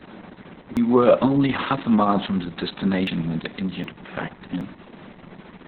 We were only half a mile from the destination when the engine packed in.